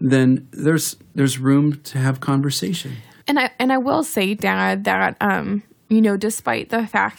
then there's there's room to have conversation. And I and I will say, Dad, that um, you know, despite the fact